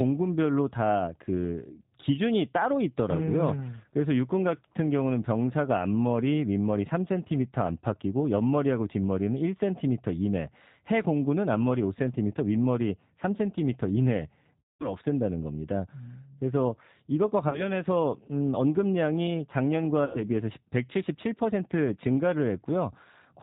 공군별로 다그 기준이 따로 있더라고요. 음. 그래서 육군 같은 경우는 병사가 앞머리, 윗머리 3cm 안팎이고 옆머리하고 뒷머리는 1cm 이내. 해 공군은 앞머리 5cm, 윗머리 3cm 이내. 없앤다는 겁니다. 음. 그래서 이것과 관련해서 음 언급량이 작년과 대비해서 177% 증가를 했고요.